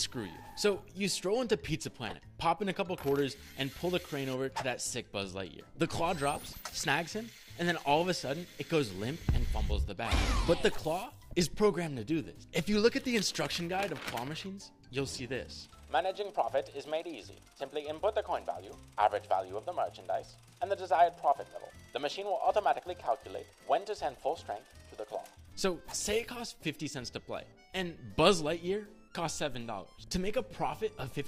screw you. So you stroll into Pizza Planet, pop in a couple quarters, and pull the crane over to that sick Buzz Lightyear. The claw drops, snags him, and then all of a sudden, it goes limp and fumbles the bag. But the claw is programmed to do this. If you look at the instruction guide of claw machines, you'll see this. Managing profit is made easy. Simply input the coin value, average value of the merchandise, and the desired profit level. The machine will automatically calculate when to send full strength to the claw. So say it costs 50 cents to play and Buzz Lightyear costs $7. To make a profit of